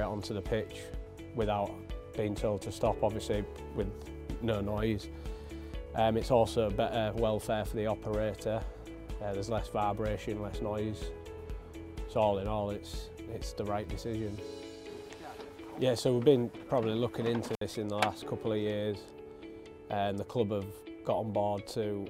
onto the pitch without being told to stop, obviously, with no noise. Um, it's also better welfare for the operator. Uh, there's less vibration, less noise. So all in all, it's, it's the right decision. Yeah, so we've been probably looking into this in the last couple of years and the club have got on board to,